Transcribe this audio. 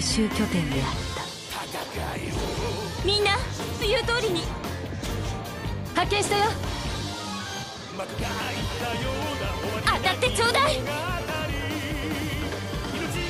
終拠点である言う通りに発見したよ当たってちょうだい気